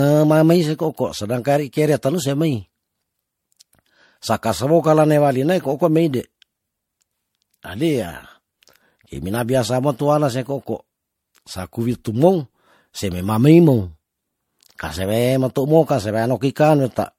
mamei se koukou sedang kari kere telu semei sakasewo kalane walina koukou mei dei, jadi yah kimina biasa mo tuana se koukou sakuwi tumong semema meimo kasewe motou moka serano kikaneta